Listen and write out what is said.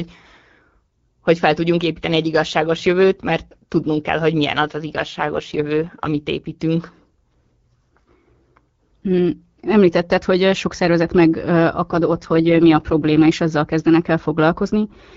hogy fel tudjunk építeni egy igazságos jövőt, mert tudnunk kell, hogy milyen az az igazságos jövő, amit építünk. Hmm. Említetted, hogy sok szervezet megakad ott, hogy mi a probléma, és azzal kezdenek el foglalkozni,